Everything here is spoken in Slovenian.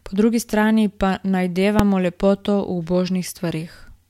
Po drugi strani pa najdevamo lepoto v ubožnih stvareh.